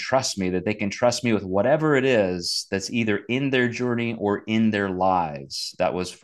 trust me, that they can trust me with whatever it is that's either in their journey or in their lives. That was